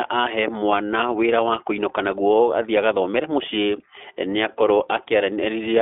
ahe mwana wĩra wa kũinũka naguo athiĩ agathomere mũciĩ, mbere mũciĩ nĩakorwo akĩaranĩria